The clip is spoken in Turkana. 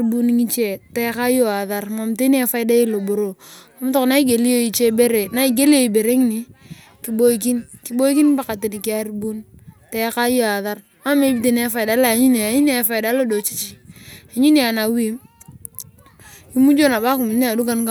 kiyaribun ngiche tayaka iyong asar mam tani efaida eyei loboro. Kama tokona na igielea iyong ibere ngini kibokin kuyaribuun tayakaa iyong asar. lanyuni iyong efaida lodiochichi lanyuni iyong anawi imiyio nabo akimiy ne edukan